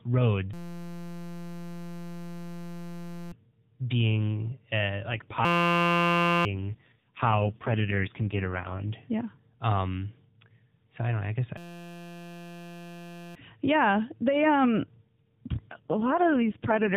roads being uh, like positively impacting how predators can get around. Yeah. Um, so I don't know. I guess Yeah, they um a lot of these predators,